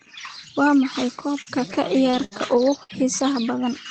waa maxay qoob ka ciyaarka ugu xiisaha badan